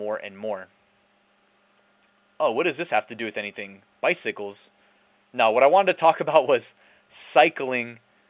more and more. Oh, what does this have to do with anything? Bicycles. No, what I wanted to talk about was cycling